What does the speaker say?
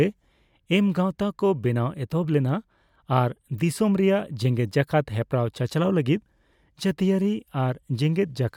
ᱛᱮ ᱮᱢ ᱜᱟᱣᱛᱟ ᱠᱚ ᱵᱮᱱᱟᱣ ᱮᱛᱚᱦᱚᱵ ᱞᱮᱱᱟ ᱟᱨ ᱫᱤᱥᱚᱢ ᱨᱮᱭᱟᱜ ᱡᱮᱜᱮᱛᱼᱡᱟᱠᱟᱛ ᱦᱮᱯᱨᱟᱣ ᱪᱟᱪᱟᱞᱟᱣ ᱞᱟᱹᱜᱤᱫ ᱡᱟᱹᱛᱤᱭᱟᱹᱨᱤ ᱟᱨ ᱡᱮᱜᱮᱫ ᱡᱟᱠᱟᱛ